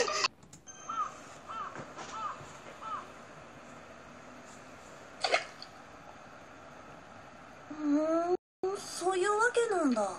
Hmm, そういうわけなんだ。